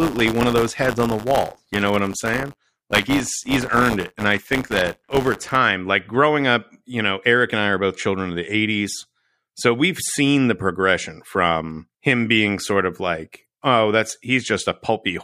one of those heads on the wall. You know what I'm saying? Like he's he's earned it, and I think that over time, like growing up, you know, Eric and I are both children of the '80s, so we've seen the progression from him being sort of like, oh, that's he's just a pulpy